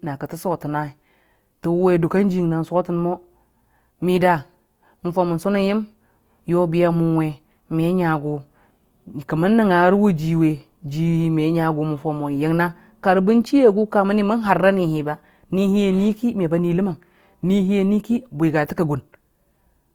haki tə sotən tə wʊwe dʊka jiyəngki mida mən fau mən sʊnən yəm yobiyamʊwe me ngagu kəmən nəngnga wʊ jiwe nən fau mon yəngnga karbə chi agʊ kwani mən har nihi nihi a nuiki meba nui ləmang nihi a nui ki bwigate ka gun